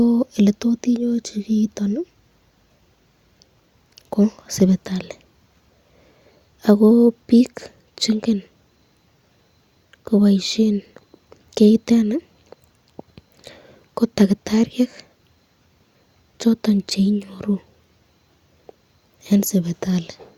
eletot inyorchi kiiton ii ko sipitali ako pik chengen kobaisyen kiiteni ko takitaryek choton cheinyoru eng sipitali,